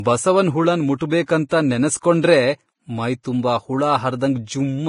ಬಸವನ್ ಹುಳನ್ ಮುಟ್ಬೇಕಂತ ನೆನಸ್ಕೊಂಡ್ರೇ ಮೈತುಂಬಾ ಹುಳಾಹರ್ದ್ಹಂಗ್ ಜುಂ